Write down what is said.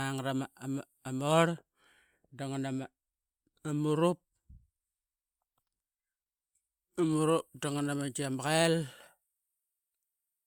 orl dangan ma murup dangan amagi ama quel